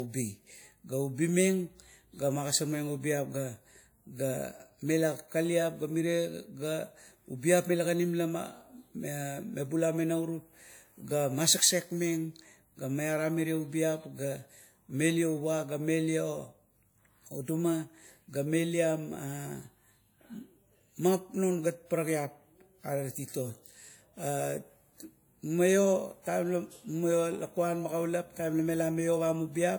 oubi, ga ubimeng ga magosormeng ubiap, ga ela kakaliat, ga mire ubiap mmila ganim la mebulam me naurup, ga maseksek meng ga maiaram miria ubiap ga melio va, ga melio uduma, ga meliam non gat paparakgiap arar titot mumaio taim la mumaio lakuan agaulap taim la mela maiovam ubiap